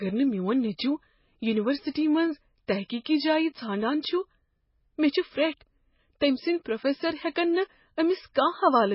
اگر نہٕ میٛون نیٚچو ینیورسٹی منٛز تحقیقی جایہ ژھانٛڑان چھ، مےٚ چھ فر٘ٹھ تمہِ سٕنٛدِ پروفیسر ہٮ۪کن نہٕ أمس کانٛہہ حوالہٕ